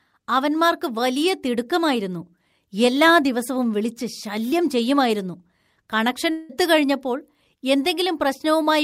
അവന്മാര്‍ക്ക് വലിയ തിടുക്കമായിരുന്നു, എല്ലാ ദിവസവും വിളിച്ച് ശല്യം ചെയ്യുമായിരുന്നു, കണക്ഷന്‍ എടുത്തുകഴിഞ്ഞപ്പോള്‍ എന്തെങ്കിലും പ്രശ്‌നവുമായി